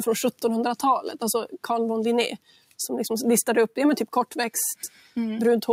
från 1700-talet, alltså Carl von Linné som liksom listade upp det med typ kortväxt, mm. brunt